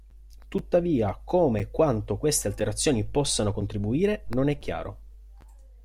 Tuttavia come e quanto queste alterazioni possano contribuire non è chiaro.